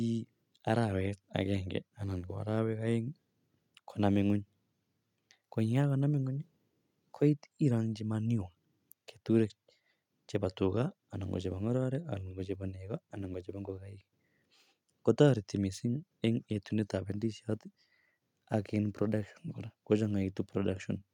araweet agenge anan ko arowek oeng iih konami ngweeny, ko yegagonam nweeny koit iromchi manure ketureek chebo tugaa anan ko chebo ngororek anan ko chebo nego anan ko chebo ngogaik kotoreti mising' een yetunet ab indisiot ak een production kochongogitun production